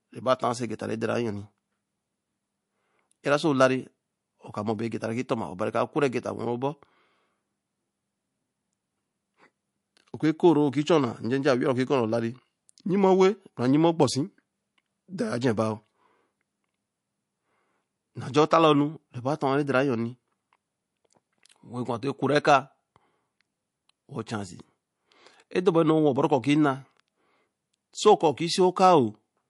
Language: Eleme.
Re ba ton se getta re den ra yomi e-ra soō lare, Oka mor be egeta kitonma. Obari ka ku re egeta wen ru bor Ō ku ko-o re ki chana njeje aweii ye ruki tor na Olara, Iyime Owey or lyime okpo si, dor ajer baā, ēnn̄e jor ta la onu ra baton ajer bāa ētera yo, wen gwa te kure ku wo chase. e dor nu ro wen O-bo ru kōo ki na. oso ki sī oka,